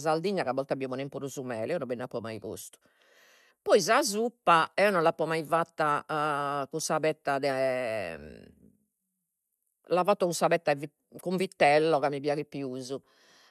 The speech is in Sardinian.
Sardigna, ca a bortas bi ponen puru su mele, eo non bind'apo mai postu. Poi sa suppa eo non l'apo mai fatta cun sa petta de la fatto cun sa petta e cun vitello ca mi piaghet pius